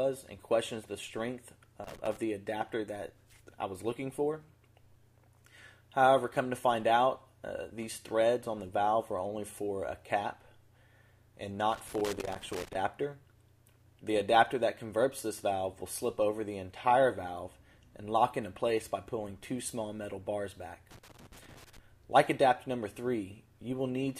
was and questions the strength uh, of the adapter that I was looking for. However, come to find out, uh, these threads on the valve were only for a cap and not for the actual adapter. The adapter that converts this valve will slip over the entire valve and lock into place by pulling two small metal bars back. Like adapter number 3, you will need